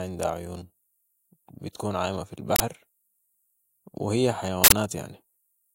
عندا عيون و بتكون عايمة في البحر و هي حيوانات يعني.